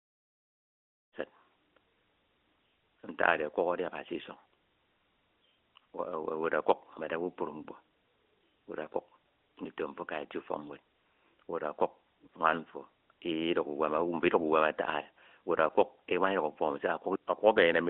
ke ọkuk ekeme ndiro owu inemesid ntak edi oro ọkuk edide Asasi isọñ with ọkuk medep kpukpru mkpo, with ọkuk ndito mfo aka eti ufọk ñeed, with ọkuk nwan mfo idukhọ uwem, mbufo idukhọ uwem atuhaede. With ọkuk ebuana ebup ufọk siak okuk ukeme ndinan